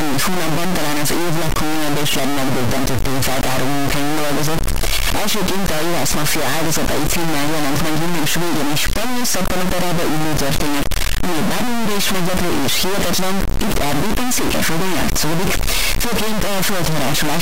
elmúlt hónapban talán az év legkomolyabb és legmegdöbbentőbb tényfeltáró munkáin dolgozott. Elsőként a Juhász Mafia áldozatai címmel jelent meg június végén egy spanyol szappanoperába illő történet, amely bármennyire is meglepő és hihetetlen, itt Erdépen Székelyföldön játszódik. Főként a földharácsolás